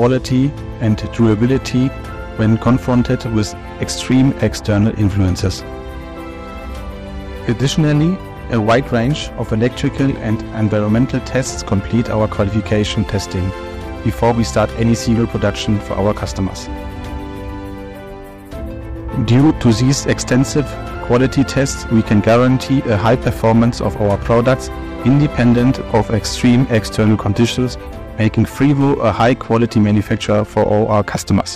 quality and durability when confronted with extreme external influences. Additionally, a wide range of electrical and environmental tests complete our qualification testing before we start any serial production for our customers. Due to these extensive quality tests, we can guarantee a high performance of our products independent of extreme external conditions, making FRIWO a high quality manufacturer for all our customers.